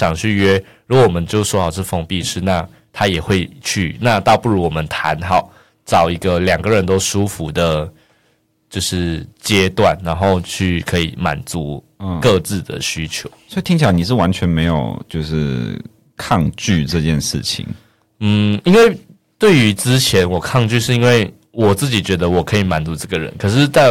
想去约，如果我们就说好是封闭式，那。他也会去，那倒不如我们谈好，找一个两个人都舒服的，就是阶段，然后去可以满足各自的需求。所以听起来你是完全没有就是抗拒这件事情。嗯，因为对于之前我抗拒，是因为我自己觉得我可以满足这个人，可是，在